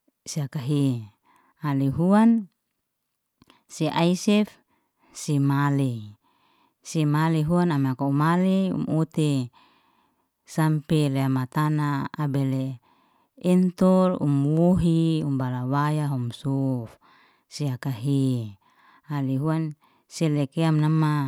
se hakahe ani huan si aisef si male, si male huan am maku male um uti sampele matana abele entol um muhi, um bala wayahom suf, sia hakahe ali huan selekea am nama